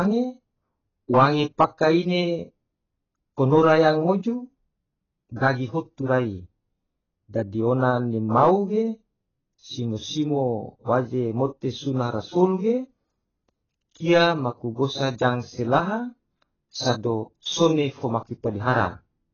wange wange paka ine konora yang moju gagi hotu rai, dadi ona ni mau ge, simo-simo waje mote sunnah rasul ge, kia maku gosa jang se laha, sado sone fo maku palihara.